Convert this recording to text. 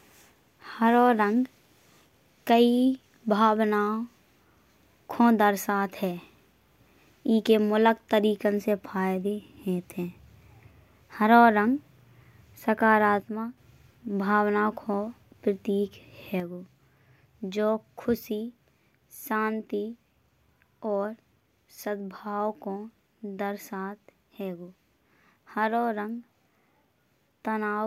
हरी रंग कई भावना को दर्शत है। इके मुलक तरीकन से फायदे होत हैं। हरी रंग सकारात्मक भावना को प्रतीक हैंगो। जो खुशी शांति और सद्भाव को दर्शत हैंगो। हरी रंग तनाव